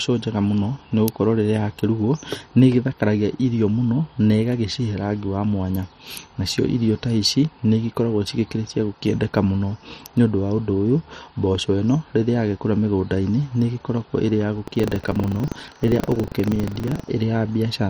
njega mũno nĩ gũkorwo rĩrĩa yakĩrugwo nĩ ĩgĩthakaragia irio mũno na ĩgagĩcihe rangi wa mwanya. Nacio irio ta ici nĩ ikoragwo cigĩkĩrĩ cia gũkĩendeka mũno nĩ ũndũ wa ũndũ ũyũ mboco ĩno rĩrĩa yagĩkũra mĩgũnda-inĩ nĩ ĩgĩkoragwo ĩrĩ ya gũkĩendeka mũno rĩrĩa ũgũkĩmĩendia ĩrĩ ya biacara.